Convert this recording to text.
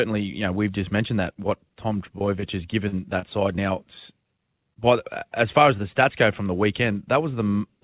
certainly, you know, we've just mentioned that what Tom Trbojevic has given that side now by the, uh, as far as the stats go from the weekend, that was the